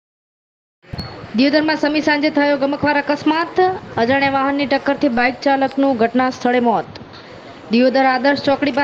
દિયોદરમાં સમી સાંજે થયો ગમખવાર અકસ્માત અજાણ્યા વાહનની ટક્કરથી બાઇક ચાલકનું ઘટના સ્થળે મોત દિયોદર આદર્શ ચોકડી